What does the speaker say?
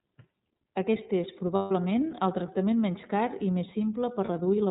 Aquest és probablement el tractament menys car i més simple per reduir